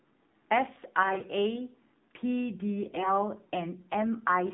S I A P D L and M I